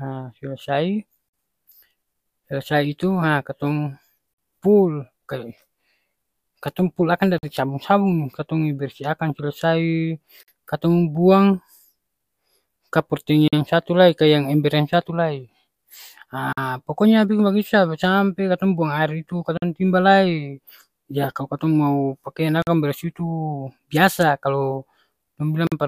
Ha selesai, selesai itu, ha katong pul ke. Katong pul akang dari sabong-sabong katong e bersih akang selesai, katong buang ka porteng yang satu lai, ka ember yang satu lai. Haa pokonya biking bagitu sa, sampe katong buang aer itu, katong timba lai. Yah kalo katong mau pakean akang bersih tu, biasa kalo dong bilang par